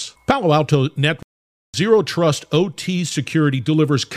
Palo Alto Network's Zero Trust OT security delivers